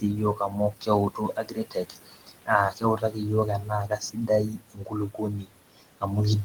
sii yiok amu keutu enaa keisidai enkulupuoni